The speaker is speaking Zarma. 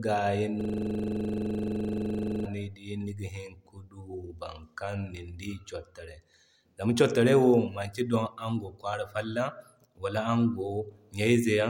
gay no ni dii niga hini ki du bankan ni dii corotaray. Zama cortaray wo manki arango kwara follon wala arango ɲayze yaŋ,